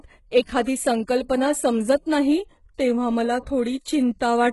एखादी संकल्पना समजत नाही तेव्हा मला थोडी चिंता